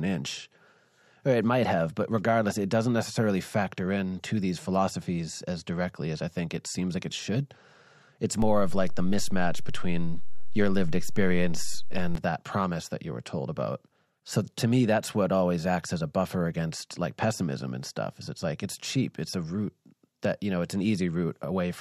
inch or it might have, but regardless, it doesn't necessarily factor in to these philosophies as directly as I think it seems like it should. It's more of like the mismatch between your lived experience and that promise that you were told about. So to me, that's what always acts as a buffer against like pessimism and stuff. Is it's like it's cheap, it's a route that you know, it's an easy route away